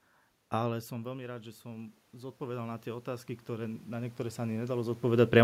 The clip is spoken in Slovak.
ale som veľmi rád, že som zodpovedal na tie otázky, ktoré, na niektoré sa ani nedalo zodpovedať priamo